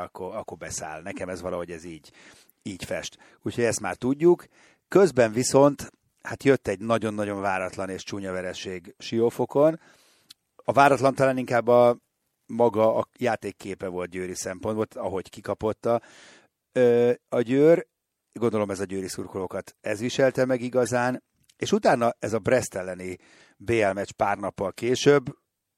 akkor, akkor beszáll. Nekem ez valahogy ez így, így fest. Úgyhogy ezt már tudjuk. Közben viszont hát jött egy nagyon-nagyon váratlan és csúnya vereség Siófokon. A váratlan talán inkább a maga a játékképe volt Győri szempontból, ahogy kikapotta. a Győr gondolom ez a győri szurkolókat ez viselte meg igazán, és utána ez a Brest elleni BL meccs pár nappal később,